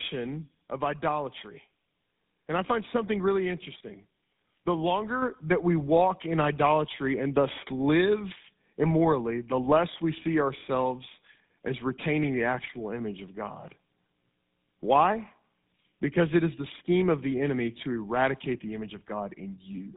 of idolatry and I find something really interesting. The longer that we walk in idolatry and thus live immorally, the less we see ourselves as retaining the actual image of God. Why? Because it is the scheme of the enemy to eradicate the image of God in you.